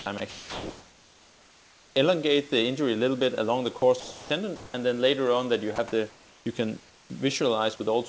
actually elongate the injury a little bit along the course tendon, and then later on that you have the you can visualize with